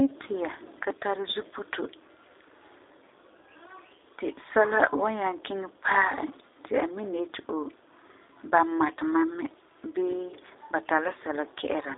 tia ka tari zuputo ti sɛla wan nyaŋɛ kiŋɛ paɛ e ti a mina yeti ba ŋmati mam mɛ bii ba tari la sɛla kɛ'ɛra